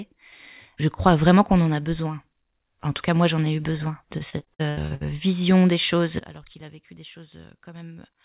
je crois vraiment qu'on en a besoin. En tout cas, moi, j'en ai eu besoin de cette euh, vision des choses, alors qu'il a vécu des choses euh, quand même